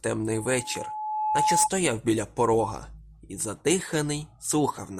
темний вечір, наче стояв біля порога й, задиханий, слухав